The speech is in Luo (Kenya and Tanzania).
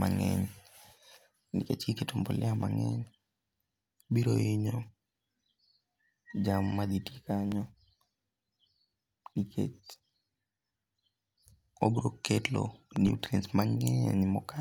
mang'eny. Nikech kiketo mbolea mang'eny biro hinyo cham madhi te kanyo. Nikech obiro keto nutrients mang'eny mokalo